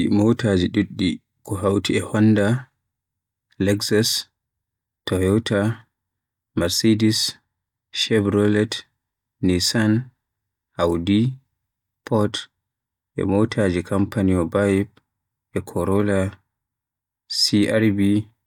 motaaji ɗuɗɗi ko hawti e Honda, Lexus, Toyota, Mercedes, Chevrolet, Nissan, Audi, Ford, e motaaji kanfaniwa Vibe, e Corolla, CRV